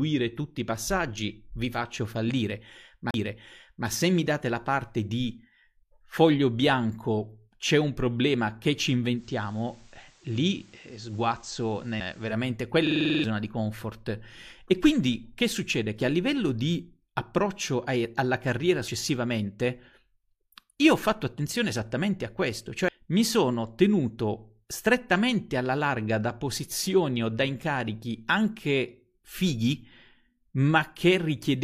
seguire tutti i passaggi vi faccio fallire, ma se mi date la parte di foglio bianco c'è un problema che ci inventiamo, lì eh, sguazzo nel veramente quella zona di comfort. E quindi che succede? Che a livello di approccio ai, alla carriera successivamente io ho fatto attenzione esattamente a questo, cioè mi sono tenuto strettamente alla larga da posizioni o da incarichi anche fighi, ma che